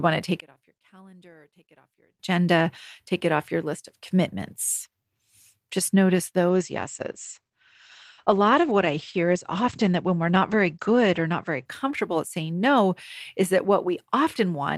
want to take it off your calendar, take it off your agenda, take it off your list of commitments. Just notice those yeses a lot of what I hear is often that when we're not very good or not very comfortable at saying no, is that what we often want